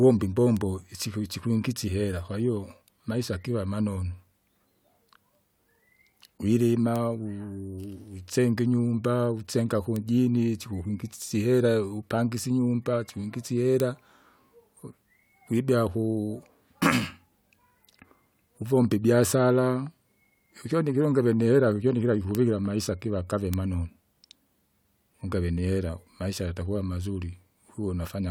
uwomba imbombo isiku- isikuingisya ihera kwahiyo, maisa kiva manonu, wirima wuu- isenga inyumba, wusenga kunjinisiku kwingisisya ihera upangisye inyumba suwingisye ihera u- uibea kuu kuvomba ibiasara, kukyona ikilu ngavya nihera vikyoni kira kikuvikira kikuvikira mmaisa kiva kave manonu, ungave nihera umaisha yatakuwa mazuri, huwa unafanya